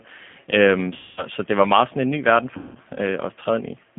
øh, så det var meget sådan en ny verden for øh, at træde ind i.